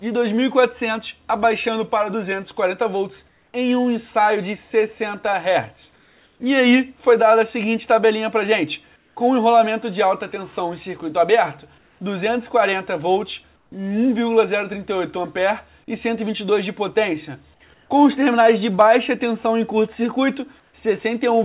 de 2400 abaixando para 240 volts em um ensaio de 60 Hz. E aí foi dada a seguinte tabelinha para gente com enrolamento de alta tensão em circuito aberto, 240 volts, 1,038 ampere e 122 de potência. Com os terminais de baixa tensão em curto-circuito, 61,3